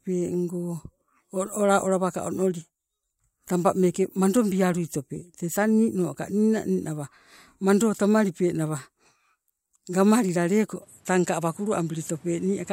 onolipengo, ola olawaka onoli tambe meeke mandobialuitope tee tan ninoka ninaninawa mando tamalipenawa gamalila leko tangka awa kuluabilitope nii aka